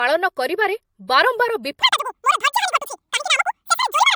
ପାଳନ କରିବାରେ ବାରମ୍ବାର ବିଫଳତା ଯୋଗୁଁ ମୋର ଧୈର୍ଯ୍ୟହାନି ଘଟୁଛି, କାହିଁକି ନା ଆମକୁ ଶେଷରେ ଜୋରିମାନା